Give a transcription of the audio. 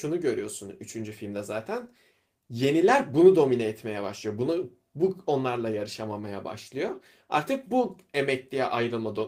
şunu görüyorsun üçüncü filmde zaten. Yeniler bunu domine etmeye başlıyor. Bunu bu onlarla yarışamamaya başlıyor. Artık bu emekliye ayrılma